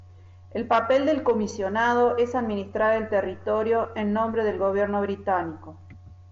El papel del comisionado es administrar el territorio en nombre del gobierno británico.